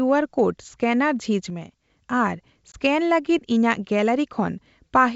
QR code scanner ᱡᱷᱤᱡ ᱢᱮ ᱟᱨ ᱮᱥᱠᱮᱱ ᱞᱟᱹᱜᱤᱫ ᱤᱧᱟᱜ ᱜᱮᱞᱟᱨᱤ ᱠᱷᱚᱱ ᱯᱟᱹᱦᱤᱞ